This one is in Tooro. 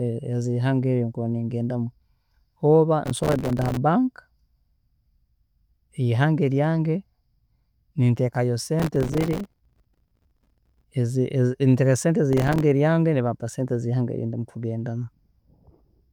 ezeihanga erinkuba ningendamu, oba nsobola kugenda ha bank eyihanga eryange, ninteekayo sente ziri ezi- ninteekayo esente eziihanga eryange nibampa sente eziihanga erinkuba ningendamu.